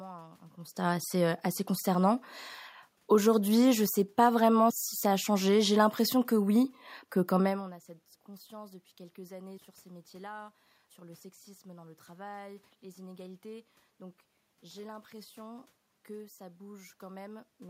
un, constat assez, euh, assez consternant. Aujourd'hui, je sais pas vraiment si ça a changé. J'ai l'impression que oui, que quand même on a cette conscience depuis quelques années sur ces métiers-là, sur le sexisme dans le travail, les inégalités. Donc, j'ai l'impression que ça bouge quand même,